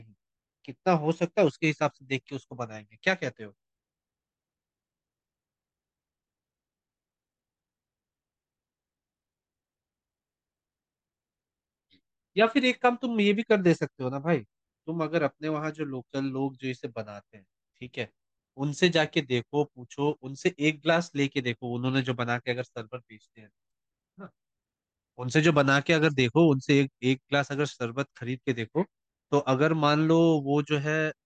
नहीं कितना हो सकता है उसके हिसाब से देख के उसको बनाएंगे क्या कहते हो या फिर एक काम तुम ये भी कर दे सकते हो ना भाई तुम अगर अपने वहां जो लोकल लोग जो इसे बनाते हैं ठीक है उनसे जाके देखो पूछो उनसे एक ग्लास लेके देखो उन्होंने जो बना के अगर शरबत बेचते हैं ना उनसे जो बना के अगर देखो उनसे एक एक ग्लास अगर शरबत खरीद के देखो तो अगर मान लो वो जो है